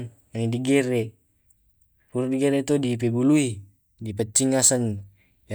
mane di gere. Pura di gere to di pebului, di paccingasan,